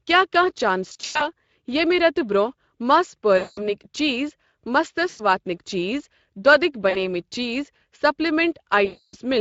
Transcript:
کیٛاہ کانٛہہ چانس چھےٚ ییٚمہِ رٮ۪تہٕ برٛونٛہہ مَس پٲراونٕکؠ چیٖز مستَس واتنٕکؠ چیٖز دۄدٕکؠ بَنیمٕتؠ چیٖزسپلِمیٚنٹ آیٹَمز